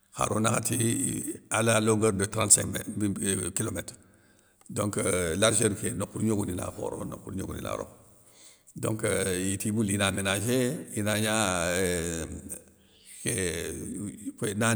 kharou nakhati alé a longeur de trente cinq métre kilométre, donc largeur ké nokhouni yogoni na khoro nokhouni yogoni na rokho donc itiye mouli na aménagé ina gna na